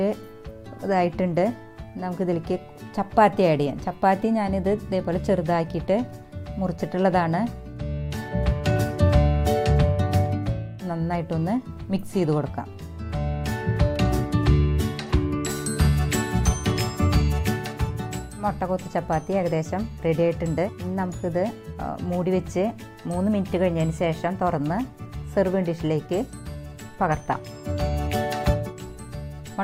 ഇതായിട്ടുണ്ട് നമുക്കിതിലേക്ക് ചപ്പാത്തി ആഡ് ചെയ്യാം ചപ്പാത്തി ഞാനിത് ഇതേപോലെ ചെറുതാക്കിയിട്ട് മുറിച്ചിട്ടുള്ളതാണ് നന്നായിട്ടൊന്ന് മിക്സ് ചെയ്ത് കൊടുക്കാം മുട്ട കൊത്തി ചപ്പാത്തി ഏകദേശം റെഡി ആയിട്ടുണ്ട് ഇന്ന് നമുക്കിത് മൂടി വെച്ച് മൂന്ന് മിനിറ്റ് കഴിഞ്ഞതിന് ശേഷം തുറന്ന് സെർവിങ് ഡിഷിലേക്ക് പകർത്താം